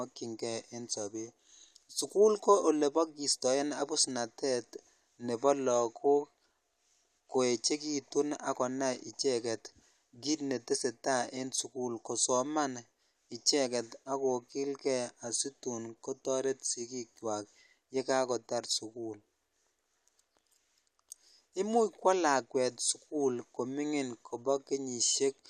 nemokyin kei en sobet sukul ko oebokistoen abusnatet nebo lakok koechekitun ak konai icheket kit netesetai en sukul kosoman ak kokilkei icheget asitun kotoret sikichwak ye kakotar sukul imuch kwoo lakwet sukul komingin kobo kenyisek